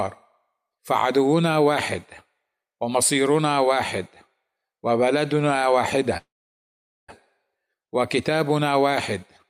فعدونا واحد ومصيرنا واحد وبلدنا واحده وكتابنا واحد